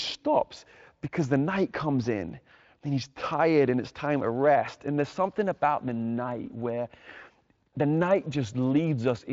stops because the night comes in and he's tired and it's time to rest. And there's something about the night where the night just leads us